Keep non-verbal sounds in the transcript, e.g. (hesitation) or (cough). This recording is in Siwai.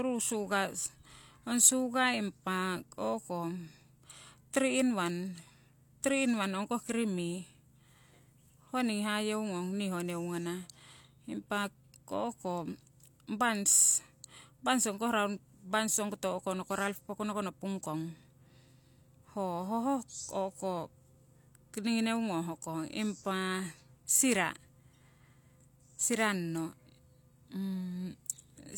ruu sugar, ong sugar impa o'ko tri in wan, tri in wan ongkoh creamy, ho ningi hayeungong, nii ho neungana. Impa o'ko bans, bans ongkoh raun bans ongkoto o'konoko ralph pokonoko nopungkong. Ho hoho o'ko ningi nuengong hoko, impa sira, siranno (hesitation)